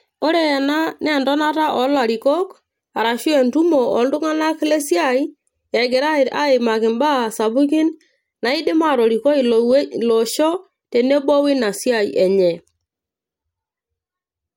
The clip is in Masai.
ore ena naa entonata oolarikok arashu entumo oltung'anak lesiai egira aimaki imbaa sapukin naidim atorikoi ilo wueji ilo osho tenebo woina siai enye.